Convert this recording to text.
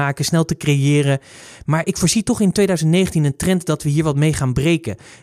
maken, snel te creëren. Maar ik voorzie toch in 2019 een trend dat we hier wat mee gaan breken.